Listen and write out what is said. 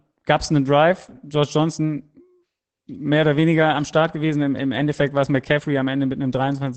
gab es einen Drive. George Johnson mehr oder weniger am Start gewesen. Im, Im, Endeffekt war es McCaffrey am Ende mit einem